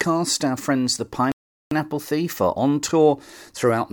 podcast. Our friends the Pineapple Thief are on tour throughout